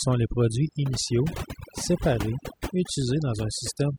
sont les produits initiaux, séparés, utilisés dans un système